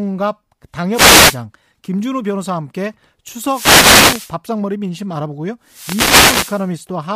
도봉갑 당협위원장 김준우 변호사와 함께 추석 연휴 밥상머리 민심 알아보고요. 이종우 이카노미스트와